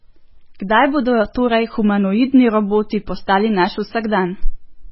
Kdaj bodo torej humanoidni roboti postali naš vsakdan?